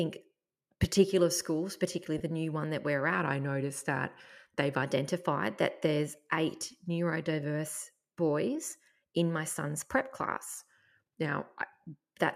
think particular schools, particularly the new one that we're at, I noticed that they've identified that there's eight neurodiverse boys in my son's prep class. Now, that